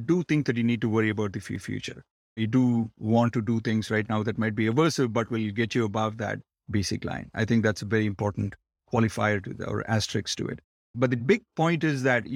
do think that you need to worry about the future. You do want to do things right now that might be aversive, but will get you above that basic line. I think that's a very important qualifier to the, or asterisk to it. But the big point is that